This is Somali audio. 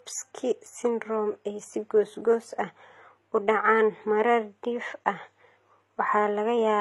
Lupski syndrome ay si goos-goos ah u dhacaan, marar dhif ah, waxaa laga